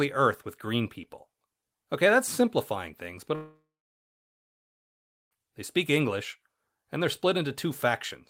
Earth with green people. Okay, that's simplifying things, but they speak English, and they're split into two factions